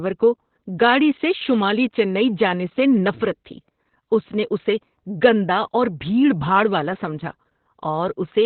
کو گاڑی سے شمالی چنئی جانے سے نفرت تھی۔ اس نے اسے گندا اور بھیڑ بھاڑ والا سمجھا، اور اسے